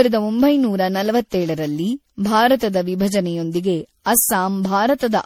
ಒಂಬೈನೂರ ನಲವತ್ತೇಳರಲ್ಲಿ ಭಾರತದ ವಿಭಜನೆಯೊಂದಿಗೆ ಅಸ್ಸಾಂ ಭಾರತದ